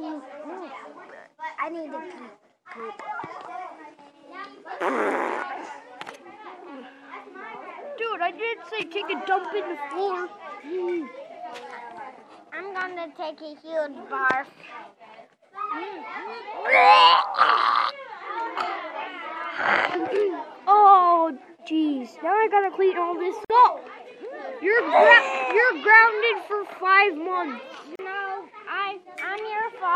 I need to poop. I did say take a dump in the floor. I'm gonna take a huge barf. oh, jeez. Now I gotta clean all this up. You're you're grounded for five months. No, I I'm your